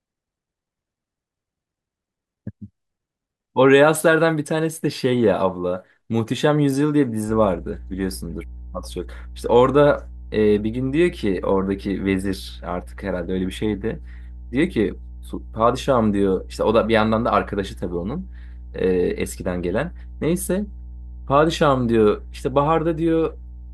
O Reels'lerden bir tanesi de şey ya abla. Muhteşem Yüzyıl diye bir dizi vardı biliyorsundur az çok. İşte orada e, bir gün diyor ki oradaki vezir artık herhalde öyle bir şeydi. Diyor ki "Su- padişahım diyor işte o da bir yandan da arkadaşı tabii onun e, eskiden gelen. Neyse Padişahım diyor işte baharda diyor